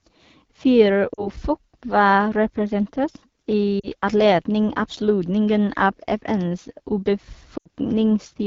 Fire urfolk var representert i anledning avslutningen av FNs urbefolkningstiår.